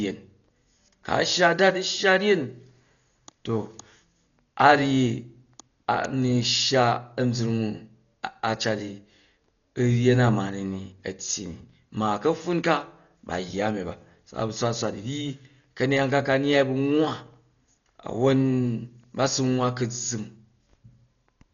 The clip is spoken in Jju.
ryen, ku̱ a shya a̱dat u̱ shya ryen, to a̱ ryyi a̱ nu shya a̱mbrying u a cat i u ryen a ma ni ni tyyi ni. ma ka ka̱pffun ka ba yya a̱mi ba, se a bu̱ swat-u swat u̱ ryyi ka̱ neyang ka ka nyai a ba̱ nwwa a̱wwon ba si nwwa ku̱ zzam.